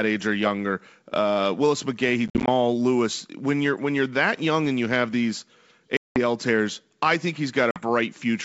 age or younger. Uh, Willis McGahee, Jamal Lewis. When you're when you're that young and you have these ACL tears, I think he's got a bright future